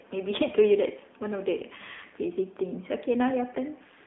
maybe to you that's one of the crazy things okay now your turn